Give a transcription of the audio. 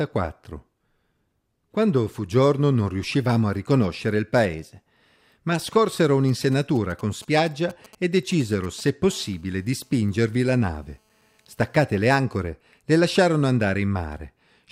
44. Quando fu giorno non riuscivamo a riconoscere il paese, ma scorsero un'insenatura con spiaggia e decisero, se possibile, di spingervi la nave. Staccate le ancore, le lasciarono andare in mare